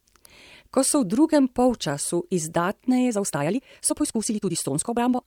Ko so v drugem polčasu izdatneje zaostajali, so poizkusili tudi s consko obrambo,